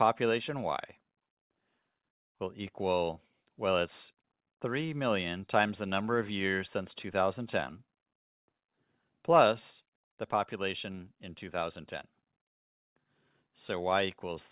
population Y will equal, well, it's 3 million times the number of years since 2010 plus the population in 2010. So y equals